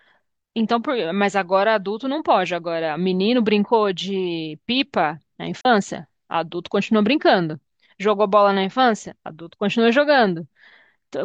Então, por- mas agora adulto não pode. Agora, menino brincou de pipa na infância, adulto continua brincando. Jogou bola na infância, adulto continua jogando. T-